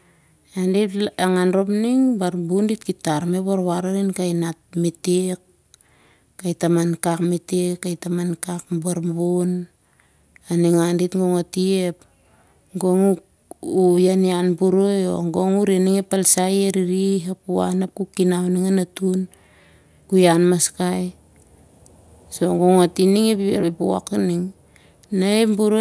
Nah dit angan rop ning bar bun dit ki tar mah ep warwar arin kai nanat metek. Kai taman kak metek bar bun. Gong ati ep ianian boroi oh kinau boroi ap kku ian maskai gong ati ep toltol ning. Ep boroi